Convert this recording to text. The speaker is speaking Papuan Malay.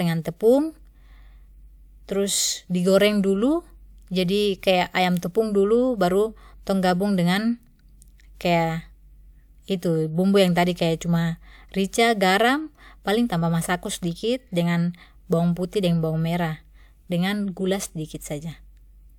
dengan tepung, trus digoreng dulu jadi kaya ayam tepung dulu baru tong gabung dengan kaya itu bumbu yang tadi kaya cuma rica garam paling tambah masako sdikit dengan bawang putih deng bawang merah dengan gula sdikit saja.